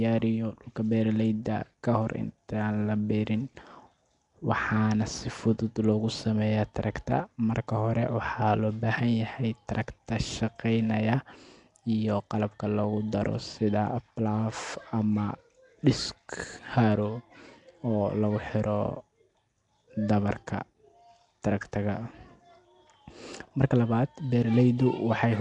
diyaariyo dhulka beeraleyda ka hor intaan wax lagu beerin, waxaana si fudud loogu sameeyaa tractor. Marka hore, waxaa loo baahan yahay tractor shaqeynaya iyo qalabka lagu daro sida plough ama disc harrow oo lagu xiro dhabarka tractor. Marka labaad, beeraleydu waxay